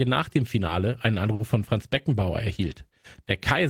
nach dem Finale einen Anruf von Franz Beckenbauer erhielt. Der Kaiser